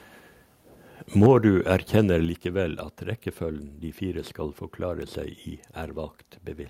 Maurud erkjenner likevel at rekkefølgen de fire skal forklare seg i er valgt